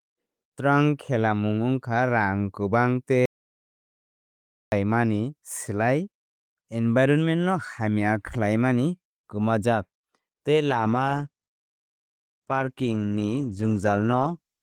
trankhelamung wngkha rang kwbang tei chalaimani slai environment no hamya khlaimani kwmajak. Tei lama parking ni jwngjal no